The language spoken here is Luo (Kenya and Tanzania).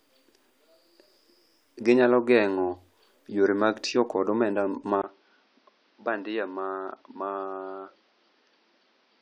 ginyalo geng'o yore mag tiyo kod omenda ma bandia ma